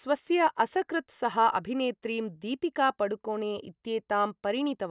स्वस्य असकृत् सह अभिनेत्रीं, दीपिका पादुकोणे इत्येतां परिणीतवान्।